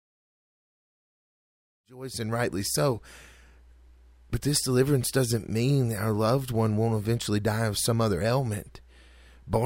cures a malignant brain tumor, we rejoice and rightly so. But this deliverance doesn't mean that our loved one won't eventually die of some other ailment.